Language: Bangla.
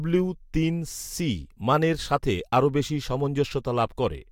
ডব্লিউ তিন সি মানের সাথে আরো বেশি সামঞ্জস্যতা লাভ করে